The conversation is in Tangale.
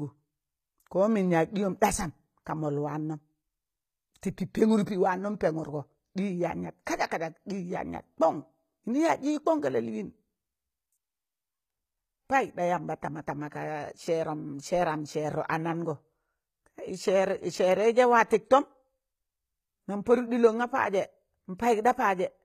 ko mịn yag ɗịyọm ɗasam, ka mọl waanụm, tịbịị pẹngụr pịị waanụm pẹnụrgọ ɗịyị yaan yat kazat kazat, ɗịyị yan yat kọn, mịnị yaz ɗịyị kọn ga lalịịgịn, payuk ɗa yamba tamatama ka sẹẹram sẹẹrọ anọngọ sẹẹrẹịzẹ wa tịktọm nan padụk ɗịlọ na paazẹ n payịk ɗa paazẹ